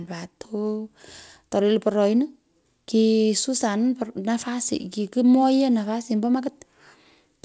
pat, torel. poroin, kisusanin nafasi, kemoyo nafasi ombo makit.